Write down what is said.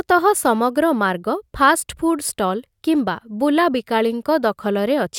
ପ୍ରାୟତଃ ସମଗ୍ର ମାର୍ଗ ଫାଷ୍ଟ ଫୁଡ୍ ଷ୍ଟଲ୍‌ କିମ୍ବା ବୁଲା ବିକାଳୀଙ୍କ ଦଖଲରେ ଅଛି